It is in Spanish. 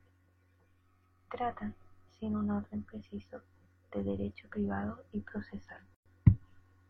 Tratan, sin un orden preciso, de derecho privado y procesal.